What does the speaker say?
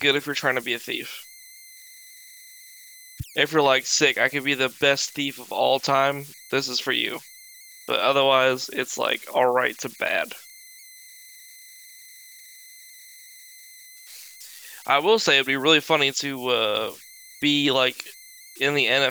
good if you're trying to be a thief. If you're like sick, I could be the best thief of all time. This is for you. But otherwise, it's like all right to bad. I will say it'd be really funny to uh be like in the